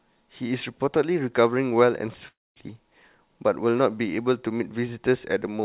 he is reportedly recovering well and swiftly but will not be able to meet visitors at the